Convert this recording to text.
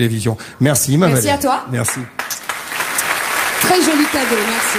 télévision. Merci, ma Merci à toi. Merci. Très joli cadeau, merci.